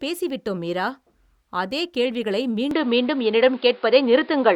பேசி விட்டோம் மீரா! அதே கேள்விகளை மீண்டும் மீண்டும் என்னிடம் கேட்பதை நிறுத்துங்கள்.